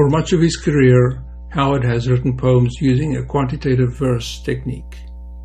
much of his career, Howard has written poems using a quantitative verse technique.